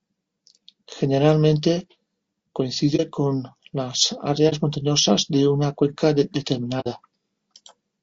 Generalmente, coincide con las áreas montañosas de una cuenca determinada.